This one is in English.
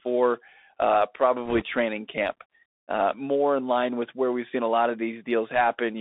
before uh, probably training camp. Uh, more in line with where we've seen a lot of these deals happen,